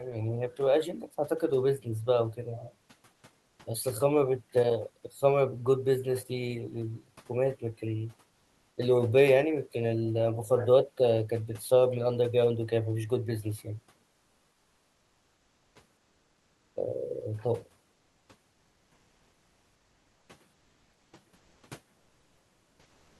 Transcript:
يعني هي بتبقى اجنده اعتقد وبزنس بقى وكده اصل الخمر بت الخمر جود بزنس دي للحكومات لكن الأوروبية يعني لكن المخدرات آه، كانت بتسرب من الأندر جراوند وكده فمفيش جود بزنس يعني طب